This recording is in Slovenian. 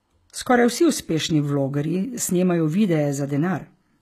Skoraj vsi uspešni vlogerji snemajo videe za denar.